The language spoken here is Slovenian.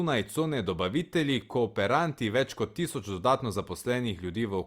zunaj cone dobavitelji, kooperanti, več kot tisoč dodatno zaposlenih ljudi v